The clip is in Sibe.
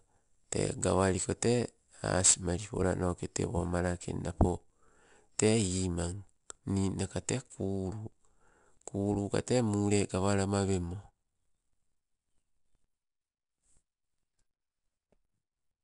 tee gaweliko tee, asmali pola noke, tewo malakeng napo tee imang ninna tee kuulu, kuulu ka te mule gawalama wemo.